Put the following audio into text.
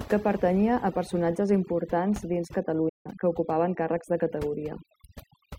que pertanyia a personatges importants dins Catalunya, que ocupaven càrrecs de categoria.